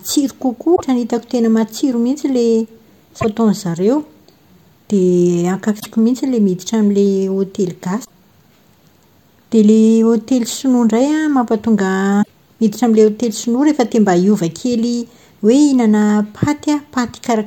matsiro kokoa, ohatran'ny hitako tena matsiro mihitsiny ilay ataon'izareo. Dia ankafiziko mihtsy ilay miditra amin'ilay hotely gasy. Dia ilay hotely sinoa indray an, ny mampatonga ahy hiditra amin'ny amin'ilay hotely sinoa rehefa te-mba hiova kely hoe hihinana paty aho. Paty